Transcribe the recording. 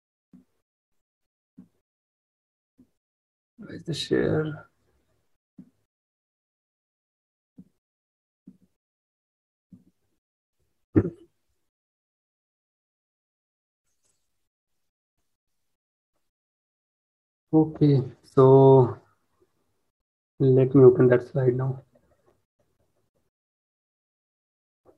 the share. Okay, so let me open that slide now.